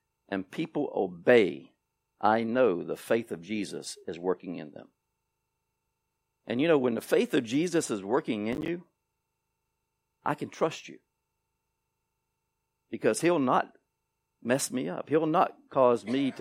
and people obey, I know the faith of Jesus is working in them. And you know, when the faith of Jesus is working in you, I can trust you because He'll not mess me up. He'll not cause me